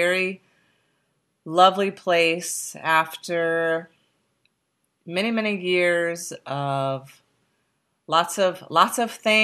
very lovely place after many, many years of lots of lots of things,